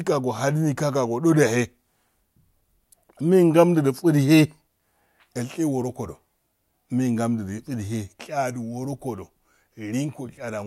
gohali nika ga wodogude da gosiqa gohadi nika ga wodoguya he mehen gandu du fudihe gil she woro kodo mehengaudu difudihe shado worokdo liyenko shallungoro